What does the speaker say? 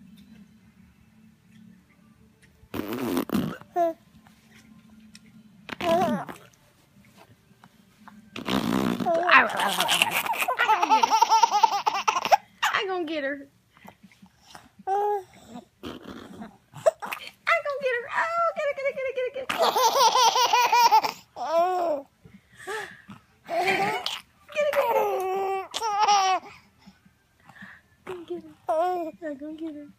I gonna get her. I gonna get her. I gonna get her. Oh, get her, get her, get her, get her, get her. Get her, get her. Get her.